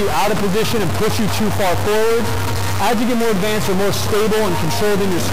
you out of position and push you too far forward. As you get more advanced or more stable and controlled in your